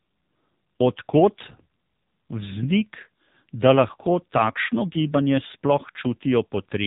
Od kod vznik, da lahko takšno gibanje sploh čutijo potrebo,